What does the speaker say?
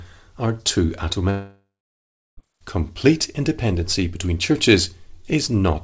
are too atomistic. Complete independency between churches is not